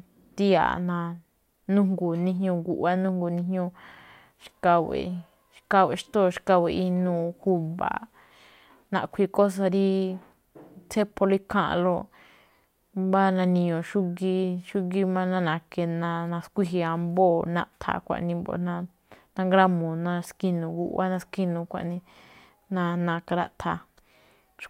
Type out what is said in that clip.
ná nanújngoo̱ ná níjñúu guꞌwá, nanujgoo̱ ná nijñúu̱, xkawe̱ꞌ, xkawe̱ꞌ xtóo̱, xkawe̱ꞌ inuu̱, ju̱baa̱ꞌ. Naꞌkhui̱i̱ kósa̱ rí tsépholóꞌ ikháanꞌlóꞌ, mbá naniñuu̱ xúgíí, xúgíí máꞌ na̱kee̱, naskuíjii̱ amboo̱, naꞌtha̱a̱ xkuaꞌnii mbo̱ꞌ, ná nangrámuu̱, ná eskínu̱u̱ guꞌwá. Eskínu̱u̱ xkuaꞌnii, ná naka̱ raꞌtha̱a̱.